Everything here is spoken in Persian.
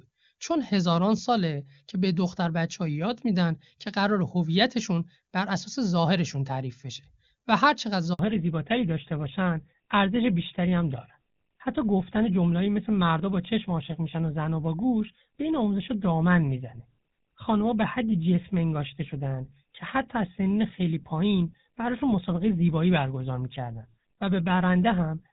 چون هزاران ساله که به دختر بچه یاد میدن که قرار هویتشون بر اساس ظاهرشون تعریف بشه و هر چقدر ظاهر زیباتری داشته باشن ارزش بیشتری هم دارن حتی گفتن جمله‌ای مثل مردا با چشم عاشق میشن و زنا با گوش به این آموزش دامن میزنه خانمها به حدی جسم انگاشته شدن که حتی از سنین خیلی پایین براشون مسابقه زیبایی برگزار میکردن و به برنده هم